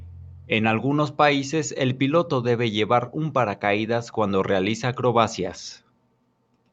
En algunos países, el piloto debe llevar un paracaídas cuando realiza acrobacias.